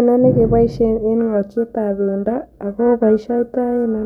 ainon ne keboisien eng' ngokietap pendo ago oboisioytoen